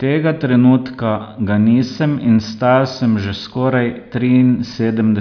tega trenutka ga nisem in star sem že skoraj triinsedemdeset